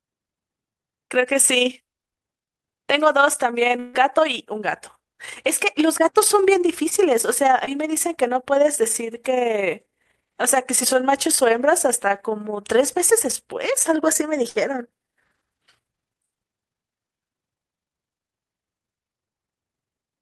Creo que sí. Tengo dos también, un gato y un gato. Es que los gatos son bien difíciles, o sea, ahí me dicen que no puedes decir que, o sea, que si son machos o hembras hasta como tres meses después, algo así me dijeron.